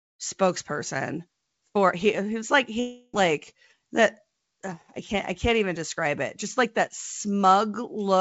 spokesperson for he he was like he like that I can't I can't even describe it. Just like that smug look